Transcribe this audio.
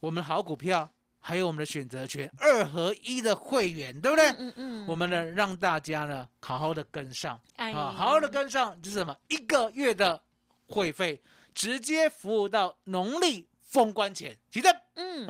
我们好股票。还有我们的选择权，二合一的会员，对不对？嗯嗯，我们呢，让大家呢好好的跟上，啊，好好的跟上，就是什么一个月的会费，直接服务到农历封关前，记得。嗯，